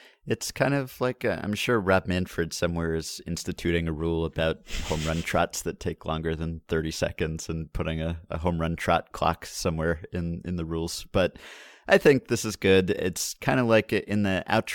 It's kind of like i uh, I'm sure Rob Manfred somewhere is instituting a rule about home run trots that take longer than 30 seconds and putting a, a home run trot clock somewhere in, in the rules. But I think this is good. It's kind of like in the